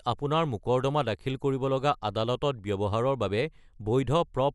আপোনাৰ মোকৰ্দমা দাখিল কৰিব লগা আদালতত ব্যৱহাৰৰ বাবে বৈধ